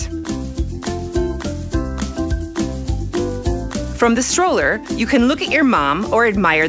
From the stroller, you can look at your mom or admire